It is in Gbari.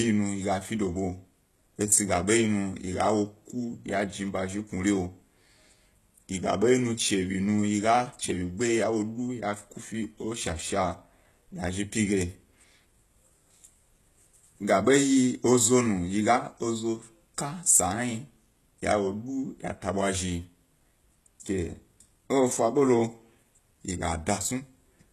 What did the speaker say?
ye nu he ga fi edobu, etsi ga ḃe yi nu yi yi ga wok u yaw o jni ba, wna kna zhi knuri, yi ka ḃa nu chiwyi nu, he ga gbma yaw o du yak u fi eshasha ya zhi pyi ge, ga o ye ezonu ka sa hna, yaw o du ya ta bwa zhi, ke efa ḃolo yi ga da snu